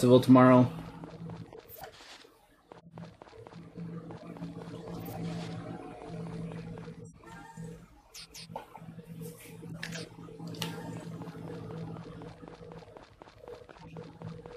tomorrow.